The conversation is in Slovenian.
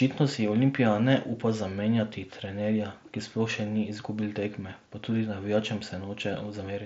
Očitno si Olimpija ne upa zamenjati trenerja, ki sploh še ni izgubil tekme, pa tudi navijačem se noče